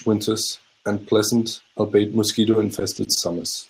winters, and pleasant, albeit mosquito-infested summers.